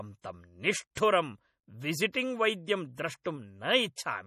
तम् निष्ठुरं, विसिटिंग् वैद्यं द्रष्टुं न इच्छामि।